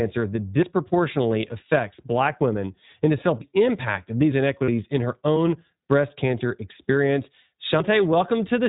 cancer that disproportionately affects Black women and has felt the impact of these inequities in her own breast cancer experience. Chaunté, welcome to the